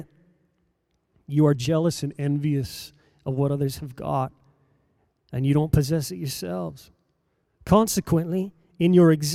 You are jealous and envious of what others have got, and you don't possess it yourselves. Consequently, in your